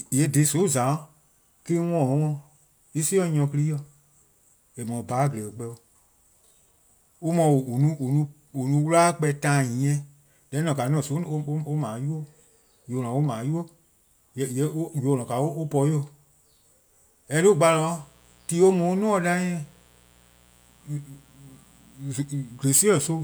:yee' dhih :soon :za-' me-: 'on 'worn-dih, en 'si 'de 'an nyor kli-dih, :eh :mor bhan :gleh-dih 'kpor+ 'o. On :mor :an no-a 'wluh-a klpor+ taan nyieh, :yeh :on :ne-a :naa 'an-a' :soon' 'ble 'nynuu: 'o. :yuh :on :ne-a 'o on 'ble 'nynuu:, :yuh :on :ne-a an po ghen+ 'o. :mor eh 'dhu 'gbalor ti or mu 'duo: en 'nyne :eh, :glese'bose